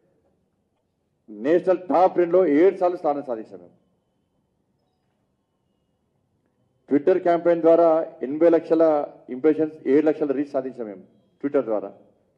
national top రెండులో ఏడు సార్లు స్థానం సాధించాం మేము ట్విట్టర్ క్యాంపెయిన్ ద్వారా ఎనభై లక్షల ఇంప్రెషన్స్ ఏడు లక్షల రీచ్ సాధించాం మేము ట్విట్టర్ ద్వారా